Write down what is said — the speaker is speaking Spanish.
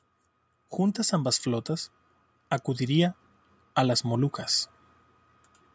Juntas ambas flotas, acudiría a las Molucas.